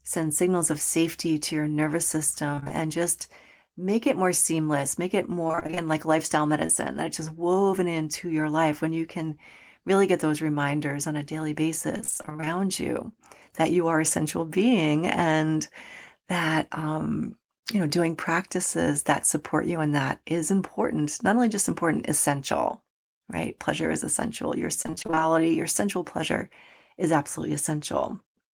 send signals of safety to your nervous system and just make it more seamless, make it more, again, like lifestyle medicine that just woven into your life when you can really get those reminders on a daily basis around you that you are a sensual being and that, um, you know, doing practices that support you and that is important, not only just important, essential, right? Pleasure is essential. Your sensuality, your sensual pleasure is absolutely essential.